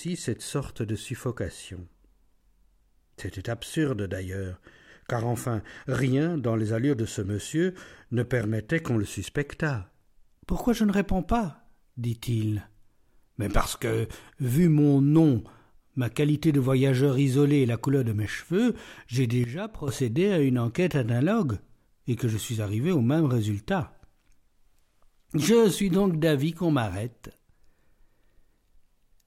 cette sorte de suffocation. C'était absurde d'ailleurs, car enfin rien dans les allures de ce monsieur ne permettait qu'on le suspectât. Pourquoi je ne réponds pas dit-il. Mais parce que, vu mon nom, ma qualité de voyageur isolé et la couleur de mes cheveux, j'ai déjà procédé à une enquête analogue que je suis arrivé au même résultat. Je suis donc d'avis qu'on m'arrête.